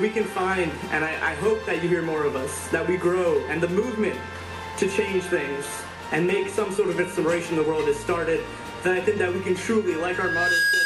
we can find, and I, I hope that you hear more of us, that we grow and the movement to change things and make some sort of inspiration in the world is started and I think that we can truly, like our motto says